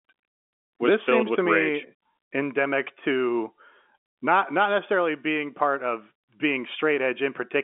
was this filled seems with to rage. Me endemic to not not necessarily being part of being straight edge in